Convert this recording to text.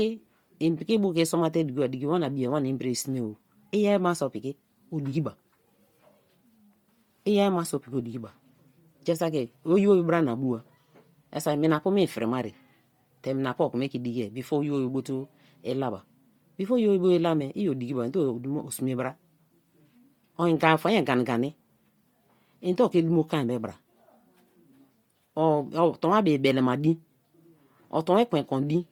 piki bu kei somba te duka ma menso wana bii i wana bre sme o. iyeri ma so piki odiki ba. iye ma so piki odiki ba, ja saki oyio be bra na bua. ja saki oyio be bra na bua. ja saki minapu mei firima ye te minapu okeme ke i diki before oyio be bu i la me. i yo diki ba. ende o-dumo sme bra. o famayan ngan igani. ende ke dumo kun be bra. o tonwan bi bele ma din. o tonwan ekwen kun din.